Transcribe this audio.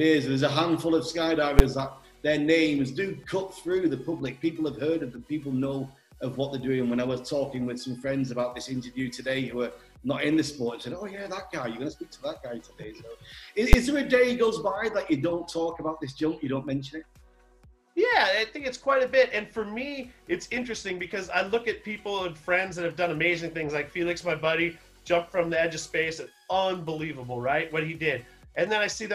is. There's a handful of skydivers that their names do cut through the public. People have heard of them, people know of what they're doing. When I was talking with some friends about this interview today who are not in the sport, and said, Oh, yeah, that guy, you're going to speak to that guy today. So, is, is there a day goes by that you don't talk about this junk, you don't mention it? Yeah, I think it's quite a bit. And for me, it's interesting because I look at people and friends that have done amazing things, like Felix, my buddy, jumped from the edge of space. Unbelievable, right? What he did. And then I see